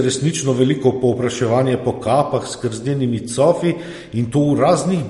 resnično veliko povpraševanje po kapah z krznenimi cofi in to v raznih